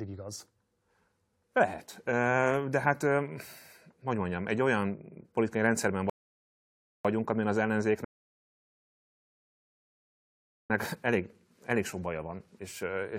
igaz. Lehet, de hát, hogy mondjam, egy olyan politikai rendszerben vagyunk, amin az ellenzéknek elég, elég sok baja van, és, és